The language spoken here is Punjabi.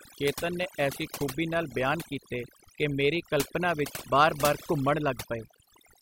ਚੇਤਨ ਨੇ ਐਸੀ ਖੂਭੀ ਨਾਲ ਬਿਆਨ ਕੀਤੇ ਕਿ ਮੇਰੀ ਕਲਪਨਾ ਵਿਚ ਬਾਰ-ਬਾਰ ਘੁੰਮਣ ਲਗ ਪਏ.